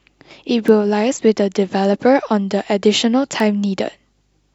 it will liaise with the developer on the additional time needed